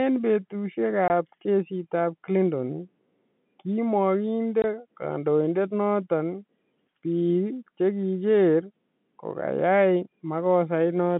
en betushek ab kesit ab Clinton, Kimokotindo kaindondet noton bik chekiger koyae makosait noton